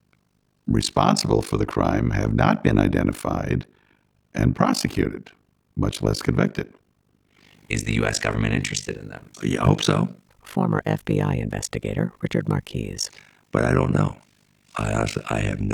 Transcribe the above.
responsible for the crime have not been identified and prosecuted, much less convicted. Is the U.S. government interested in them? Yeah, I hope so. Former FBI investigator Richard Marquise. But I don't know. I honestly, I have no